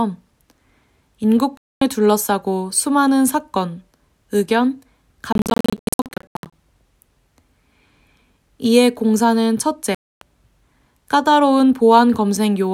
인국공을 둘러싸고 수많은 사건, 의견, 감정이 뒤섞였다. 이에 공사는 첫째, 까다로운 보안 검색